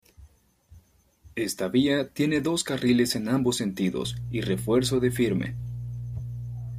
Esta vía tiene dos carriles en ambos sentidos y refuerzo de firme.